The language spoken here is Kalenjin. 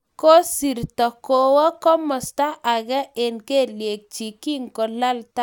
Kisirto kowo komasta age eng kelyek chii kingolal